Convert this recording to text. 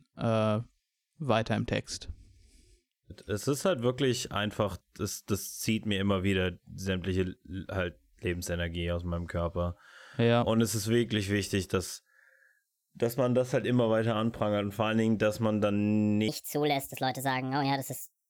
Äh, weiter im Text. Es ist halt wirklich einfach, das, das zieht mir immer wieder sämtliche halt Lebensenergie aus meinem Körper. Ja. Und es ist wirklich wichtig, dass, dass man das halt immer weiter anprangert und vor allen Dingen, dass man dann nicht zulässt, dass Leute sagen, oh ja, das ist,